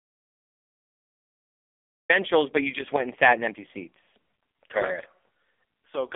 credentials, but you just went and sat in empty seats. Correct. So guy